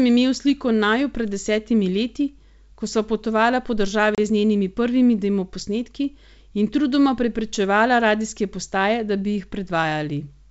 imel sliko naju pred desetimi leti, ko sva potovala po državi z njenimi prvimi demoposnetki in trudoma prepričevala radijske postaje, da bi jih predvajali.